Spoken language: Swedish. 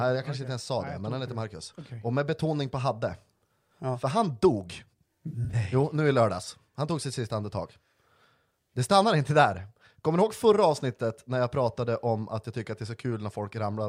Nej, jag kanske inte ens sa det, jag men han heter Marcus. Okej. Och med betoning på hade. Ja. För han dog. Nej. Jo, nu i lördags. Han tog sitt sista andetag. Det stannar inte där. Kommer ni ihåg förra avsnittet när jag pratade om att jag tycker att det är så kul när folk ramlar